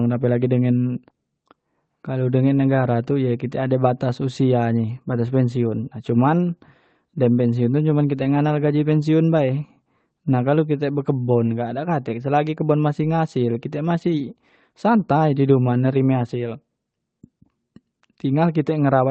apelagi dengan, kalu dengan negara tu ye kite ade batas usianye batas pensiun nah cuman dem pensiun tu cuman kite ngandal gaji pensiun bae nah kalu kite bekebon kak dak katek selagi kebon masi ngasel kite masih santai di dumah nerime hasel, tinggal kite ngerawat